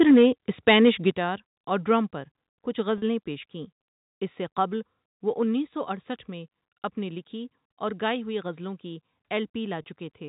نے Spanish guitar اَور drum پر کُچھ غزلیں پیش کِیں اِس سے قبل وہ انیس سو اٹھسٹھ میں اپنی لِکھی اَور گائی ہوئی غزلوں کی ایلپی لا چُکے تھے ۔